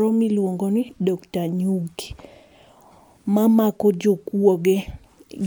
mi iluongo ni doctor nyuki ma mamko jo kwoge